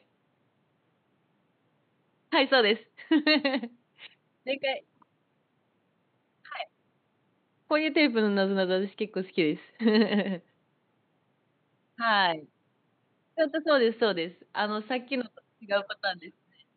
はい、そうです。なんか、こういうテープのなぞなぞ、私結構好きです。はい。ちょっとそうです、そうです。あの、さっきのと違うパターンです。